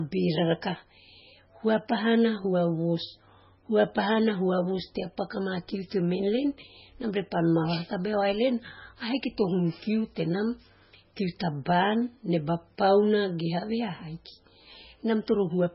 beva rakaha, hua pahana, hua vos -hua pahuna, hua vos tea paku simakiu teo mainland tea tabae teo island ahiki tama hum kiu tenam, kiu tabau, neba pauna ge have a ahiki enam toro hua